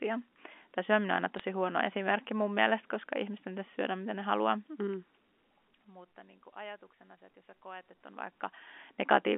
asian. Tämä syöminen on aina tosi huono esimerkki mun mielestä, koska ihmiset nyt syödä, mitä ne haluaa. Mm. Mutta niin kuin ajatuksena se, että jos sä koet, että on vaikka negatiivista